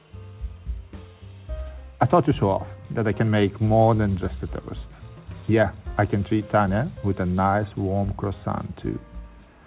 I thought to show off that I can make more than just a toast. Yeah, I can treat Tanya with a nice warm croissant too.